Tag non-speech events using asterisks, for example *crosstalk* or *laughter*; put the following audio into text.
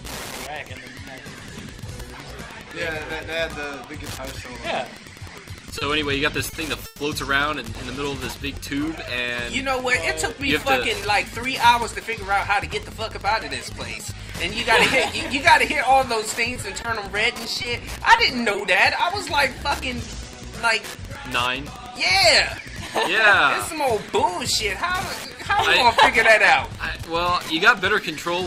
you know dragon. And, yeah, they, they had the the guitar solo. Yeah. So anyway, you got this thing that floats around in, in the middle of this big tube, and you know what? It took me fucking to, like three hours to figure out how to get the fuck up out of this place. And you gotta hit you, you gotta hit all those things and turn them red and shit. I didn't know that. I was like fucking like nine. Yeah. Yeah. That's *laughs* some old bullshit. How how you I, gonna figure that out? *laughs* I, well, you got better control